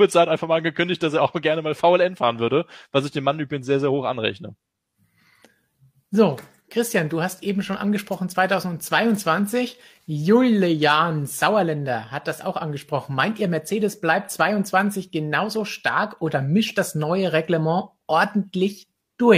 Kubitzer hat einfach mal angekündigt, dass er auch gerne mal VLN fahren würde, was ich dem Mann übrigens sehr, sehr hoch anrechne. So, Christian, du hast eben schon angesprochen, 2022, Julian Sauerländer hat das auch angesprochen. Meint ihr, Mercedes bleibt 22 genauso stark oder mischt das neue Reglement ordentlich